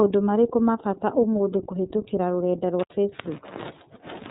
maũndũ marĩkũ ma bata ũmũthĩkũhītũkīra rũrenda rũa facebook